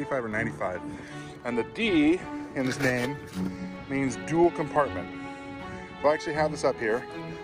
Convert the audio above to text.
85 or 95. And the D in this name means dual compartment. I actually have this up here